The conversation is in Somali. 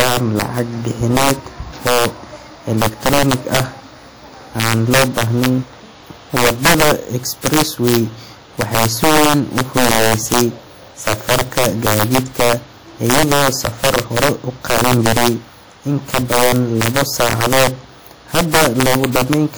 nidaam lacag bixineed oo electronic ah, si aan loo baahnayn in gaadiidku istaago. Wadada Expressway waxay si weyn u fududeysay safarka gaadiidka, iyadoo safar hore u qaadan jiray in ka badan labo saacadood hadda lagu dhameyn